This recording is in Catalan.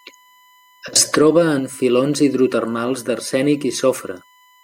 Es troba en filons hidrotermals d'arsènic i sofre.